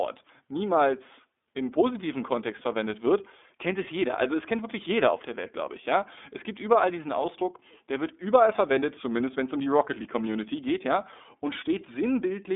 Wort niemals im positiven Kontext verwendet wird, kennt es jeder. Also es kennt wirklich jeder auf der Welt, glaube ich, ja. Es gibt überall diesen Ausdruck, der wird überall verwendet, zumindest wenn es um die Rocket League Community geht, ja, und steht sinnbildlich